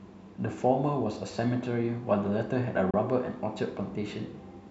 the former was a cemetery while the latter had rubber and orchard plantation